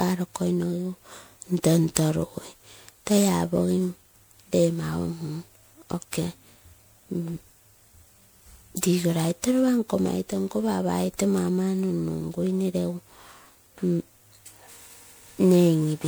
paro koi nogim piguu nnotorungui, toi apogim lee mau okee rigoraito ropa nkoma oito papa oito mama nun nungui nne in